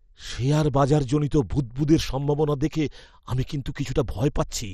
Share বাজারজনিত বুদ্বুদের সম্ভাবনা দেখে আমি কিন্তু কিছুটা ভয় পাচ্ছি।